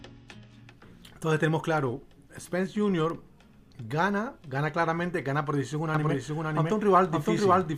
Entonces tenemos claro, Spence Jr. gana, gana claramente, gana por decisión unánime ante un rival difícil.